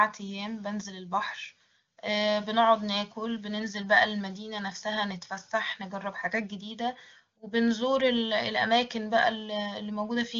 تيام بنزل البحر بنقعد ناكل بننزل بقى المدينة نفسها نتفسح نجرب حاجات جديدة ، و بنزور الأماكن بقى اللي موجودة فيها